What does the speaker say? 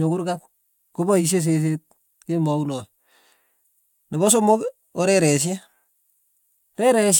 kurkat, kopaishe seseet, kemoi not, nepo somok ko reresiet, reresie